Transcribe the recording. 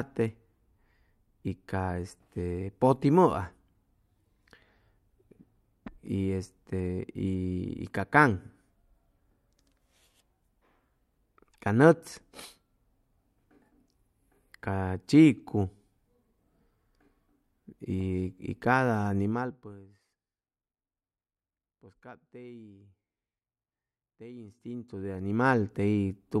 y ca este pʉti mʉa y este y ca caŋ, ca nʉtz, ca chicu y y cada animal pues cap tey tey instintu te animal tey